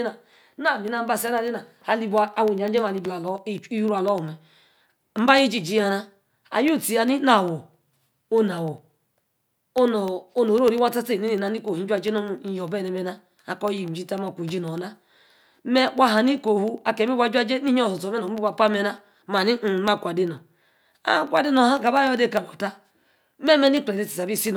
na. nami. aba seneh-alena. alibua awí-ija-j̄íe. alu-aka-bi ruu alor meh. maa. yeeh jiji yaa nah. awui tie yaa ni nawor. oh nawor. oh no-ori waah tsa-tsa ena. nn jaji nomu. nn-yor ebinenena. akor yim-jim ma kuji nor. na. meh waa. haa ni ko-huu. ake meh ibu. aja-ji ní enyí osor-sor. nami meh akpa meh na. nami akwa ade-non. aha. akwa. ade-non ana. akwa ade nor. am-ba de kalor tah memeh ne-kplede izi-za abí si